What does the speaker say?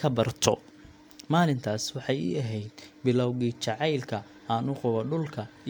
ka barto. Maalintaas waxay ii ahayd bilowgii jacaylka aan u qabo dhulka